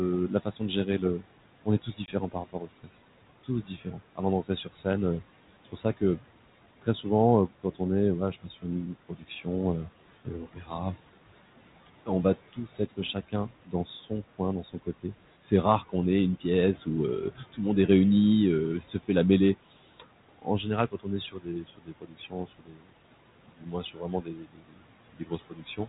la façon de gérer le. On est tous différents par rapport au stress. Tous différents. Avant d'entrer sur scène, euh, c'est pour ça que très souvent, euh, quand on est voilà, je sais pas, sur une production, euh, opéra, on va tous être chacun dans son coin, dans son côté. C'est rare qu'on ait une pièce où tout le monde est réuni, se fait la mêlée. En général, quand on est sur des, sur des productions, sur des, du moins sur vraiment des, des, grosses productions.